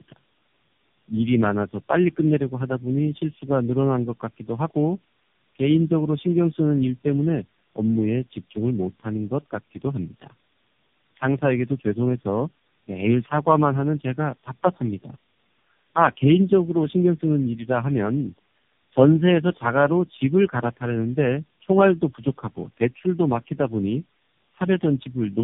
갑니다. 일이 많아서 빨리 끝내려고 하다 보니 실수가 늘어난 것 같기도 하고 개인적으로 신경 쓰는 일 때문에 업무에 집중을 못하는 것 같기도 합니다. 상사에게도 죄송해서 매일 사과만 하는 제가 답답합니다. 아, 개인적으로 신경 쓰는 일이라 하면 전세에서 자가로 집을 갈아타려는데 총알도 부족하고 대출도 막히다 보니 사려던 집을